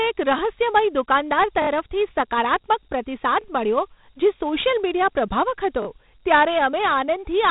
એક રહસ્યમય દુકાનદાર તરફથી સકારાત્મક પ્રતિસાદ મળ્યો, જે સોશિયલ મીડિયા પ્રભાવક હતો, ત્યારે અમે આનંદથી